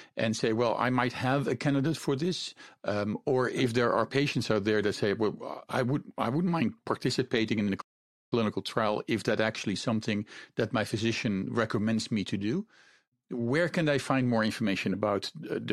and say, "Well, I might have a candidate for this," um, or if there are patients out there that say, "Well, I would I wouldn't mind participating in a clinical trial if that actually something that my physician recommends me to do." where can they find more information about uh, the,